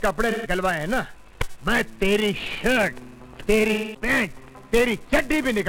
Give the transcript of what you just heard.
कपड़े निकलवाए हैं ना मैं तेरी शर्ट तेरी पैंट तेरी चड्डी भी